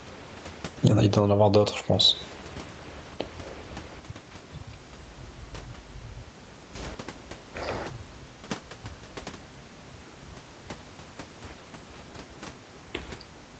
Il y en a, il doit en avoir d'autres, je pense.